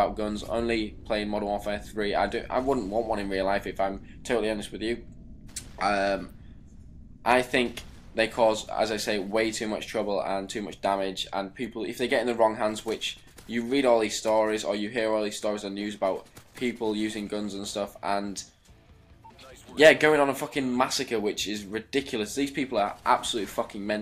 about guns. Only playing Modern Warfare 3. I do. I wouldn't want one in real life if I'm totally honest with you. Um, I think they cause, as I say, way too much trouble and too much damage. And people, if they get in the wrong hands, which you read all these stories or you hear all these stories on news about people using guns and stuff, and yeah, going on a fucking massacre, which is ridiculous. These people are absolutely fucking